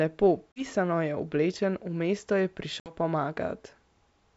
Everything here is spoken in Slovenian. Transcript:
Lepo, pisano je oblečen, v mesto je prišel pomagat.